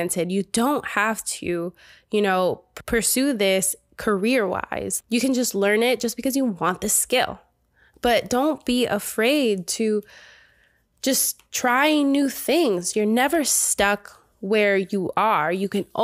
You don't have to, you know, pursue this career wise. You can just learn it just because you want the skill. But don't be afraid to just try new things. You're never stuck where you are. You can